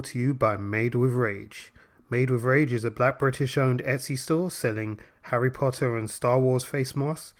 to you by Made with Rage. Made with Rage is a black British owned Etsy store selling Harry Potter and Star Wars face masks,